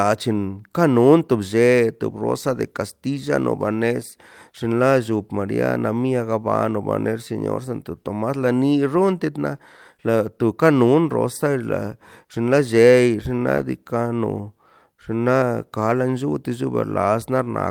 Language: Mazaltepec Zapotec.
nache kan noto blle to gosa kastilla ba nez xinlallo xap mariana bano banexi tomas ni la runa la tuka no rosa la xinla lle nadika no xna kalen llu lluba lasna na